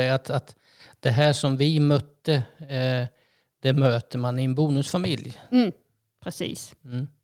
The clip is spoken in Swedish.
det att, att det här som vi mötte, eh, det möter man i en bonusfamilj? Mm, precis. Mm.